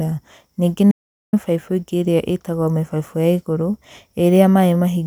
Ningĩ nĩ mĩbaibũ ĩngĩ ĩrĩa ĩtagwo mĩbaibũ ya ĩgũru, ĩrĩa maaĩ